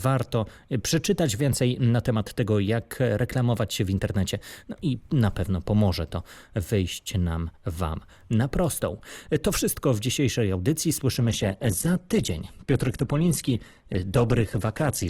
warto przeczytać więcej na temat tego, jak reklamować się w internecie. No i na pewno pomoże to wyjść nam, Wam na prostą. To wszystko w dzisiejszej audycji. Słyszymy się za tydzień. Piotr Topoliński, dobrych wakacji